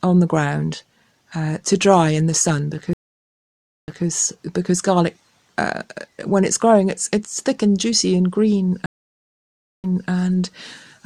on the ground uh, to dry in the sun because because garlic uh, when it's growing it's it's thick and juicy and green and